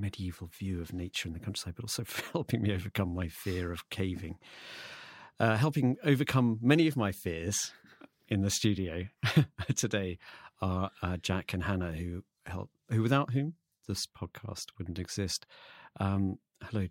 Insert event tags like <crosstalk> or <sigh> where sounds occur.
medieval view of nature in the countryside, but also <laughs> helping me overcome my fear of caving, uh, helping overcome many of my fears in the studio <laughs> today are uh, Jack and Hannah, who help, who without whom this podcast wouldn't exist. Um, hello,